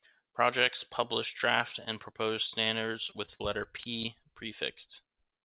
Projects publish draft and proposed standards with the letter "P" prefixed.